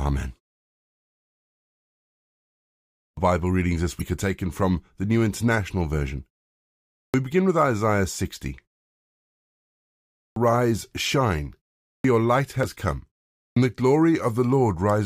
Amen. Bible readings this week are taken from the New International Version, we begin with Isaiah 60. Arise, shine, for your light has come, and the glory of the Lord rises